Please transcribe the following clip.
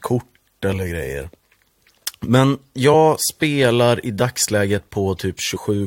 kort eller grejer. Men jag spelar i dagsläget på typ